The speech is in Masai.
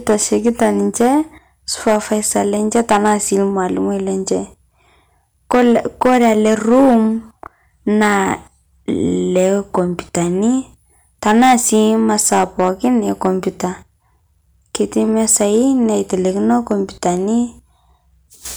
keitashekita ninche supervisor lenche tenaa sii rmwalimui lunches korre ele room naa Lee computani tanaa sii masaa pookin ee computer ketii mesai naitelekino compute